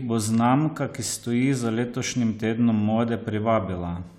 bo znamka, ki stoji za letošnjim tednom mode, privabila?